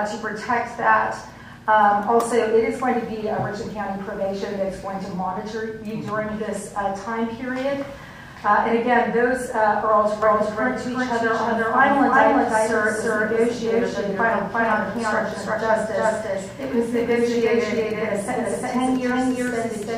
to protect that. Um, also, it is going to be a Richland County probation that's going to monitor you during this uh, time period. Uh, and again, those are all to concurrent to each other. On the final indictment, sir, it was negotiated, the final count of obstruction of justice it was negotiated that a sentence of 10 years suspended